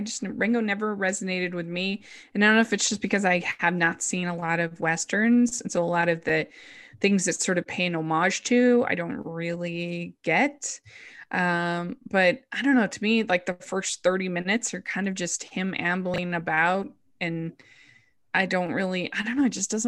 just Rango never resonated with me, and I don't know if it's just because I have not seen a lot of westerns, and so a lot of the things that sort of pay an homage to, I don't really get. Um, but I don't know. To me, like the first thirty minutes are kind of just him ambling about, and I don't really, I don't know. It just doesn't